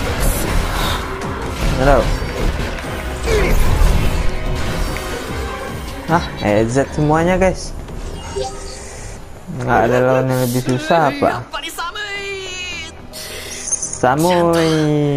Hello ah ez semuanya guys nggak ada lawan yang lebih susah apa Samui